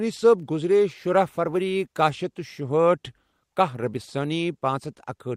صٲب گُزرے شُراہ فروری کاہ شیتھ تہٕ شُہاٹُھ کاہ ربیع الثانی پانژھ ہتھ اکیأٹھ